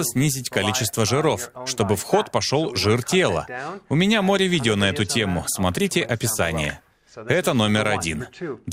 снизить количество жиров, чтобы в ход пошел жир тела. У меня море видео на эту тему, смотрите описание. Это номер один.